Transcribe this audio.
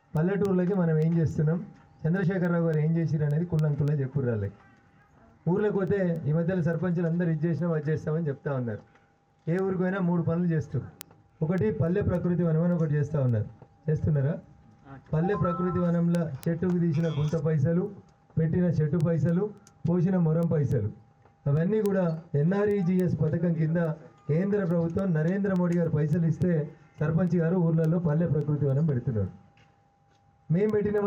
పల్లెటూర్లకి మనం ఏం చేస్తున్నాం చంద్రశేఖరరావు గారు ఏం చేసిరు అనేది కుల్లంకుల్లో చెప్పురాలి ఊర్లోకి పోతే ఈ మధ్యలో సర్పంచులు అందరు ఇది చేసినాం అది చేస్తామని చెప్తా ఉన్నారు ఏ ఊరికి మూడు పనులు చేస్తూ ఒకటి పల్లె ప్రకృతి వనమని ఒకటి చేస్తూ ఉన్నారు చేస్తున్నారా పల్లె ప్రకృతి వనంలో చెట్టుకు తీసిన గుంత పైసలు పెట్టిన చెట్టు పైసలు పోసిన మొరం పైసలు అవన్నీ కూడా ఎన్ఆర్ఈజిఎస్ పథకం కింద కేంద్ర ప్రభుత్వం నరేంద్ర మోడీ గారు పైసలు ఇస్తే సర్పంచ్ గారు ఊర్లలో పల్లె ప్రకృతి వనం పెడుతున్నారు మేము పెట్టినామని